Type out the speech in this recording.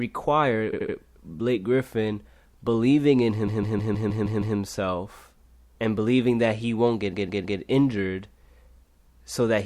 require Blake Griffin believing in himself and believing that he won't get injured so that